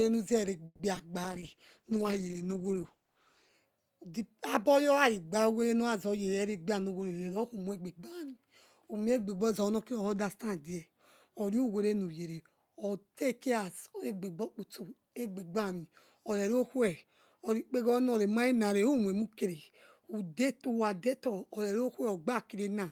di aboyorari gba uwere aregbiya re norozoye reneni oworo rokhi nwegbe bi ami umiegbe bi ozawo noki rakhio understand ie orurweren iyera otakeie as egbebiokpotso egbebiami orero khwo orikpogorona oremareni re umoiku kere udetor ukhadetor ogba akirena